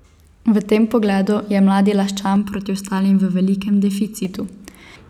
V tem pogledu je mladi Laščan proti ostalim v velikem deficitu.